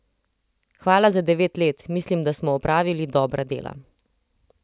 Hvala za devet let, mislim, da smo opravili dobra dela.